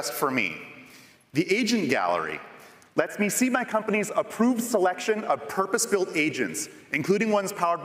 for me. The Agent Gallery lets me see my company's approved selection of purpose-built agents, including ones powered